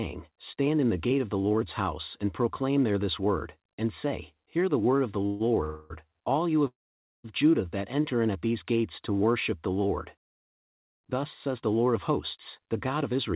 saying, Stand in the gate of the Lord's house and proclaim there this word, and say, Hear the word of the Lord, all you of Judah that enter in at these gates to worship the Lord. Thus says the Lord of hosts, the God of Israel,